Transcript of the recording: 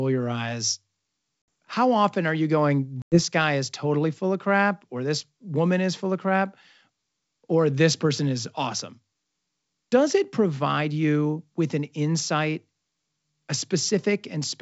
your eyes? How often are you going, this guy is totally full of crap, or this woman is full of crap, or this person is awesome? Does it provide you with an insight, a specific and